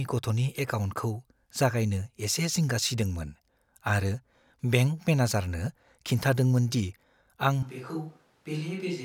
गथ'नि एकाउन्टखौ जागायनो एसे जिंगा सिदोंमोन आरो बेंक मेनेजारनो खिन्थादोंमोन दि आं बेखौ बेले-बेजे